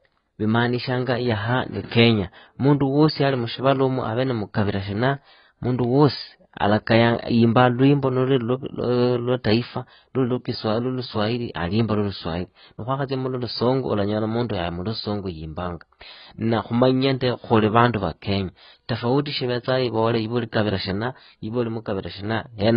Vimanishanga yaha ni kenya, mundu wosi ali mushivalumu ave ni mukavira shina yiimba lwimbo ni luli lwa kitaifa, luli lwa luswahili aliimba luswahili. ni khwakhatsia mulusungu ulanyola munduoyo ali mulusungu yimbanga, na khumanya ndi khuli vandu va kenya, tofauti shiivetsaho ivole iwe uli kavira shina. iwe uli kavira shina,